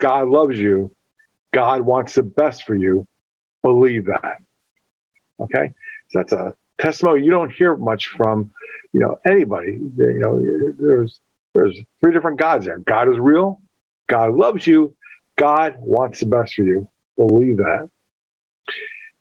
God loves you. God wants the best for you. Believe that. Okay. So that's a testimony you don't hear much from, you know, anybody. You know, there's, there's three different gods there. God is real. God loves you God wants the best for you. Believe that.